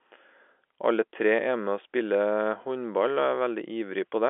Alle tre er med og spiller håndball og er veldig ivrig på